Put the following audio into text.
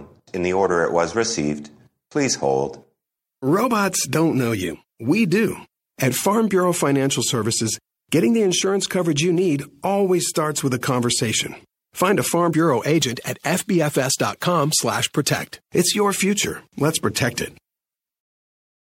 in the order it was received. Please hold. Robots don't know you. We do. At Farm Bureau Financial Services, getting the insurance coverage you need always starts with a conversation. Find a Farm Bureau agent at fbfs.com/protect. It's your future. Let's protect it.